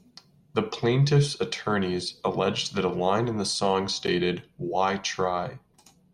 The plaintiffs's attorneys alleged that a line in the song stated, Why try?